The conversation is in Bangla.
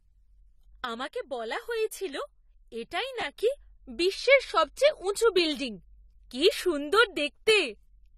আমাকে বলা হয়েছিল এটাই নাকি বিশ্বের সবচেয়ে উঁচু বিল্ডিং। কি সুন্দর দেখতে!